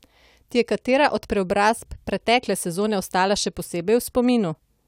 Ti je katera od preobrazb pretekle sezone ostala še posebej v spominu?